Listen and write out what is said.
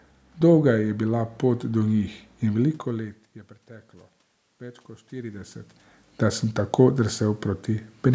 Dolga je bila pot do njih in veliko let je preteklo, več kot štirideset, da sem tako drsel proti